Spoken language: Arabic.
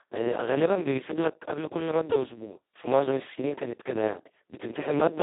آه، غالبا بيسيب لك قبل كل ماده اسبوع في معظم السنين كانت كده يعني بتمتحن ماده